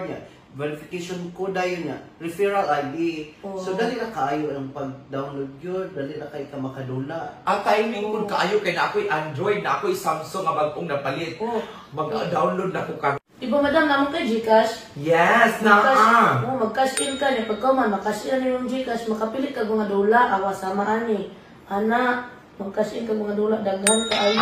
nya verification code dayon na referral ID oh. so dali na kaayo ang pag-download yun dali na kay ka makadula ang timing oh. kaayo kay na ako'y Android na ako'y Samsung nga bagong napalit oh. mag-download na ko ka Iba madam namon kay GCash Yes na ah oh, mag-cash in ka ni pagka man mag-cash in yung GCash makapilit ka nga dula awa samaan ni ana mag-cash in ka nga dula daghan kaayo